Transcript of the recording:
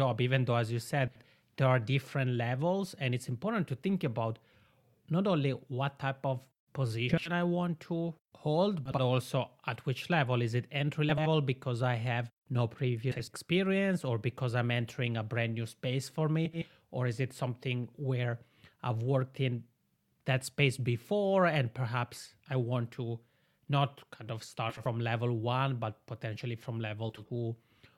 job even though as you said there are different levels and it's important to think about not only what type of position I want to hold, but also at which level. Is it entry level because I have no previous experience or because I'm entering a brand new space for me? Or is it something where I've worked in that space before and perhaps I want to not kind of start from level one, but potentially from level two